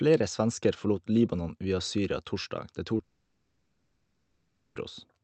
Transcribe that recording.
Flere svensker forlot Libanon via Syria torsdag, der to Kypros.